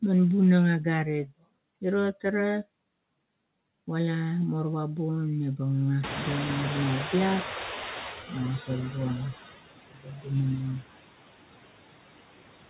man bunang agarit iro tara wala morowa bun, meba gagas buong ira ma ubiap la magosar buong, ba bumaning.